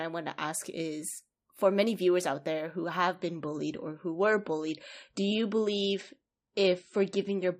I want to ask is, for many viewers out there who have been bullied or who were bullied, do you believe if forgiving your